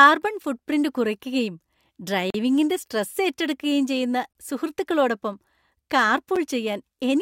carbon footprint കുറയ്ക്കുകയും ഡ്രൈവിങിന്‍റെ stress ഏറ്റെടുക്കുകയും ചെയ്യുന്ന സുഹൃത്തുക്കളോടൊപ്പം കാർപൂൾ ചെയ്യാന്‍